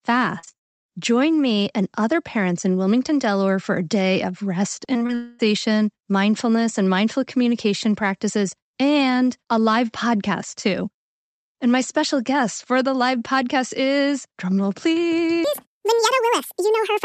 fast. Join me and other parents in Wilmington, Delaware for a day of rest and relaxation, mindfulness and mindful communication practices, and a live podcast too. And my special guest for the live podcast is, drumroll please, Lynetta Willis, you know her